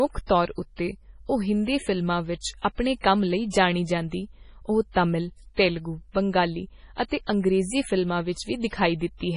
ਮੁੱਖ ਤੌਰ ਉੱਤੇ ਉਹ ਹਿੰਦੀ ਫ਼ਿਲਮਾਂ ਵਿੱਚ ਆਪਣੇ ਕੰਮ ਲਈ ਜਾਣੀ ਜਾਂਦੀ, ਉਹ ਤਮਿਲ, ਤੇਲਗੂ, ਬੰਗਾਲੀ ਅਤੇ ਅੰਗਰੇਜ਼ੀ ਫ਼ਿਲਮਾਂ ਵਿੱਚ ਵੀ ਦਿਖਾਈ ਦਿੱਤੀ